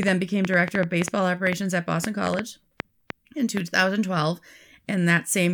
then became director of baseball operations at Boston College in 2012 and that same